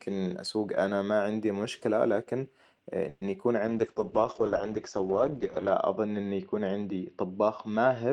ممكن اسوق انا ما عندي مشكلة لكن إن يكون عندك طباخ ولا عندك سواق لا أظن إن يكون عندي طباخ ماهر